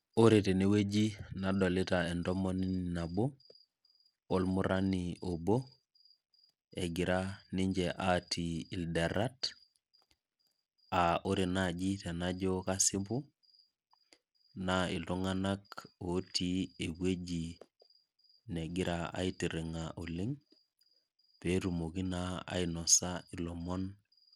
Ore tene wueji nadolita entomoni nabo ormurani obo egira ninje atii ilderat aa ore naaji tenaajo asipu naa iltung'ana otii ewueji negira aitiring'a oleng petumoki naa ainosa elomon